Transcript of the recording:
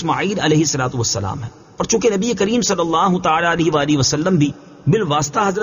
इस्माईल सलाम है और चूंकि नबी करीम सल्लल्लाहु अलैहि वसल्लम भी बिलवास्ता हजरत